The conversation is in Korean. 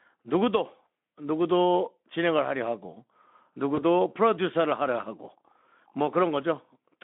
누구도 누구도 진행을 하려 하고 누구도 프로듀서를 하려 하고 뭐 그런 거죠.